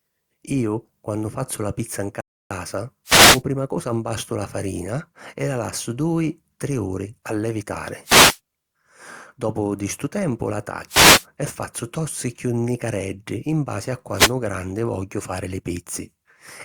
Iu quannu fazzu la pizza 'n casa, comu prima cosa mpastu la farina e la lassu dui - tri uri a levitari. Dopu di stu tempu la tagghiu e fazzu tozzi chiù nicareddi in basi a quantu granni vogghiu fari li pizzi,